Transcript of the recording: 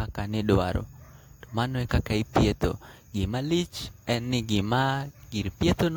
kaka nidwaro. To mano e kaka ipietho. Gima lich en ni gima, gir pietho